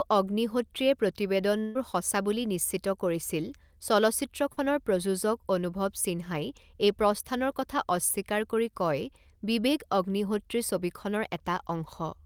অগ্নিহোত্ৰীয়ে প্ৰতিবেদনবোৰ সঁচা বুলি নিশ্চিত কৰিছিল, চলচ্চিত্ৰখনৰ প্ৰযোজক অনুভৱ সিনহাই এই প্ৰস্থানৰ কথা অস্বীকাৰ কৰি কয়, বিবেক অগ্নিহোত্ৰী ছবিখনৰ এটা অংশ।